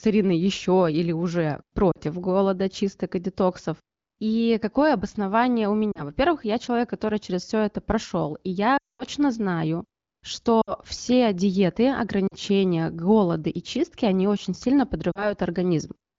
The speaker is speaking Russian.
Ириной еще или уже против голода, чисток и детоксов. И какое обоснование у меня? Во-первых, я человек, который через все это прошел, и я точно знаю, что все диеты, ограничения, голоды и чистки, они очень сильно подрывают организм.